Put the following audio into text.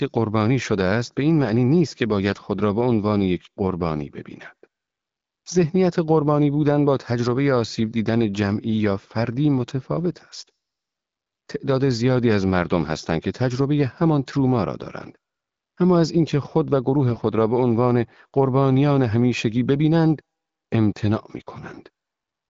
قربانی شده است به این معنی نیست که باید خود را به عنوان یک قربانی ببیند. ذهنیت قربانی بودن با تجربه آسیب دیدن جمعی یا فردی متفاوت است. تعداد زیادی از مردم هستند که تجربه همان تروما را دارند. اما از اینکه خود و گروه خود را به عنوان قربانیان همیشگی ببینند، امتناع می کنند.